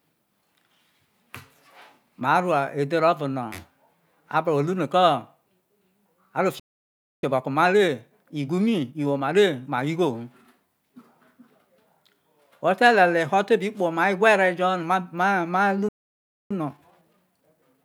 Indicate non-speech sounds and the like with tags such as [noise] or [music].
[noise] ma rue̠ edhere ovo̠ no̠ a be ro lu no [hesitation] avo fi obo̠ho̠ ko omai re igu mi nu iwo mma re ma wo igho ho [noise] ote le̠lie̠ owo otebe kpe omai egwere jo ma lu no